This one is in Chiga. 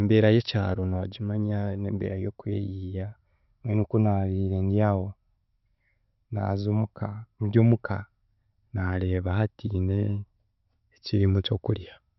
ombera y'ekyaro n'ogimanya n'embera y'okweyiya mbwenu kunaabiire ndyaho, naaza omuka ndy'omuka naareeba hatiine ekirimu ky'okurya